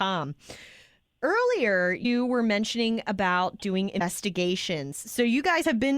Earlier, you were mentioning about doing investigations. So you guys have been